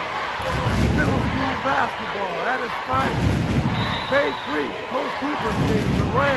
Middle school basketball. That is Friday. Bay Creek, Coach Cooper, team, the Rams,